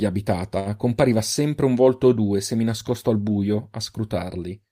abitata, compariva sempre un volto o due semi nascosto al buio a scrutarli.